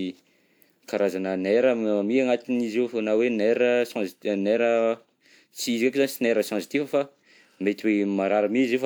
karazana nerf mi agnatiny izy ao foagna, na hoe nerf sensiti- nerf sy haiko sa nerf sensitif fa mety marary mi izy i